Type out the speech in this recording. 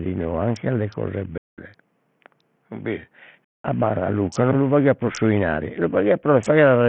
di no anche alle cose belle, cumpresu, abbaida Luca non lu faghiat pro su 'inari, lu faghiat pro los fagher